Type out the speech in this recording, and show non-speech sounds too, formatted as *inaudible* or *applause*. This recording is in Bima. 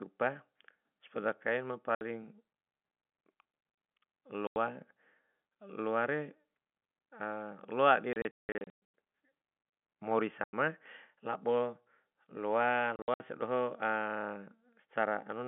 tupa sepoda kain ma paling loa, loare *hesitation* loa direce mori sama, labo, loa- loa siadoho *hesitation* secara hanuna